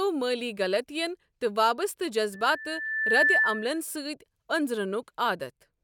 گۄٚو مٲلی غلطین تہٕ وابسطہٕ جذبٲتہ ردِعملن سۭتۍ أنزرُنُك آدتھ ۔